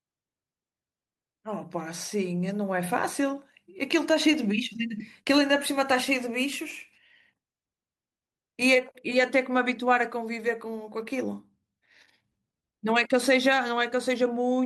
Oh, pá, sim, não é fácil. Aquilo está cheio de bichos. Aquilo ainda por cima está cheio de bichos e, é- e é até que me habituar a conviver com, com aquilo. Não é que eu seja, não é que eu seja muito,